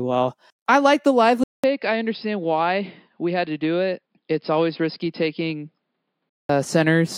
well. I like the Lively pick. I understand why we had to do it. It's always risky taking uh, centers,